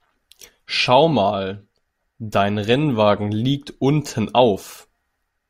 Schau mal, dein Rennwagen liegt unten auf.